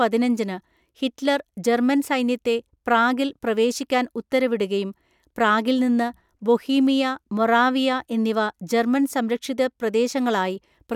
പതിനഞ്ചിന് Hitler German സൈന്യത്തെ പ്രാഗിൽ പ്രവേശിക്കാൻ ഉത്തരവിടുകയും പ്രാഗിൽ നിന്ന് ബൊഹീമിയ, മൊറാവിയ എന്നിവ ജർമ്മൻ സംരക്ഷിതപ്രദേശങ്ങളായി